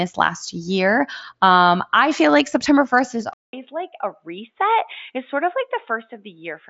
this last year. Um, I feel like September 1st is always like a reset. It's sort of like the first of the year for